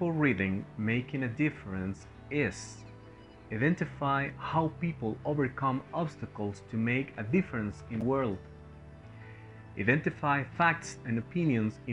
reading Making a Difference is Identify how people overcome obstacles to make a difference in world. Identify facts and opinions